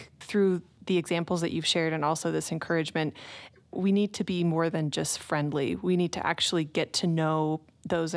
through the examples that you've shared and also this encouragement, we need to be more than just friendly. We need to actually get to know those